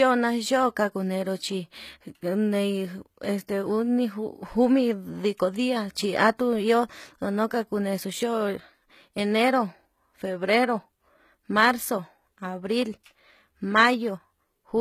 nayo'ó kakunero chi kunei uni jumi ndiko dia chí atuu iho nuu kaku nexo xhio, enero, febrero, marzo, abril, mayo,